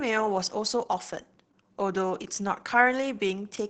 meal was also offered although it's not currently being taken